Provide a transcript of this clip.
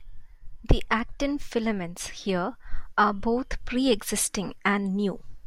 The actin filaments here are both pre-existing and new.